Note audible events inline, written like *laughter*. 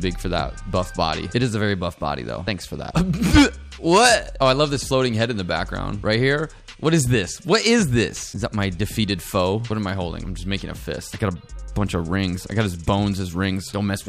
big for that buff body. It is a very buff body though. Thanks for that. *laughs* what? Oh, I love this floating head in the background. Right here, what is this? What is this? Is that my defeated foe? What am I holding? I'm just making a fist. I got a bunch of rings. I got his bones as rings. Don't mess with